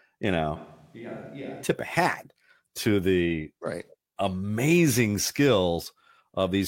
you know, you gotta yeah, tip a hat to the right amazing skills of these